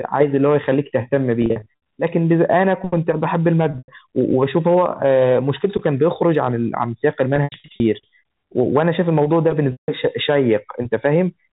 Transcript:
عايز اللي هو يخليك تهتم بيها لكن بز- انا كنت بحب الماده و- واشوف هو آه، مشكلته كان بيخرج عن ال- عن سياق المنهج كتير و- وانا شايف الموضوع ده بالنسبه لي ش- شيق انت فاهم